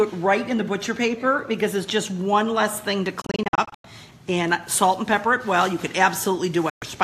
it right in the butcher paper because it's just one less thing to clean up and salt and pepper it well. You could absolutely do